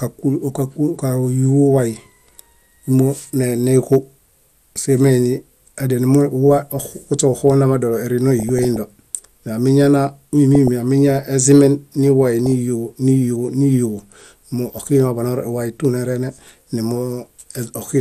kúkulu káku- káyuġu wai mó né- néġo simeini adianumuini wwa oxxu kuśeġuxxuġunamedilo erino íhio eindo. Siamiñana mímimi amiñaezimen niwai níyuġu, níyuġu, níyuġu mó oxioñaḃa waitunerene numuu